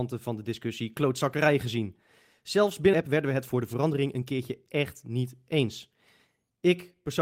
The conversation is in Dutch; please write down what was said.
kanten van de discussie klootzakkerij gezien. Zelfs binnen groepsapp werden we het voor de verandering een keertje echt niet eens. Ik